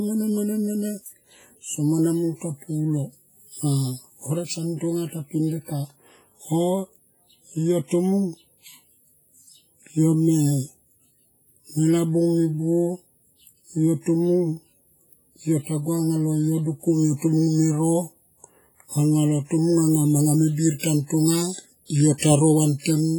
mene mene soma na muntua pulo horek son tonga ta pindle ka oh yo tomung yo me, me na bung mi buo tomung yota gua alo dukum. Yo tomoive me ro anga lo tomung anga manga me bir tan tonga.